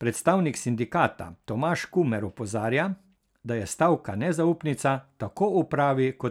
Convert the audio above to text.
Predstavnik sindikata Tomaž Kumer opozarja, da je stavka nezaupnica tako upravi